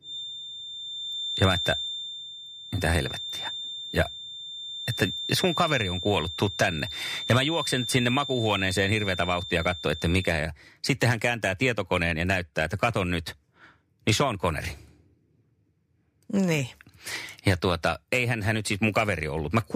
Ja mä, että mitä helvettiä. Ja että sun kaveri on kuollut, tuu tänne. Ja mä juoksen sinne makuhuoneeseen hirveätä vauhtia katsoa, että mikä. Ja sitten hän kääntää tietokoneen ja näyttää, että katon nyt. Niin se on koneri. Niin. Ja tuota, eihän hän nyt siis mun kaveri ollut. Mä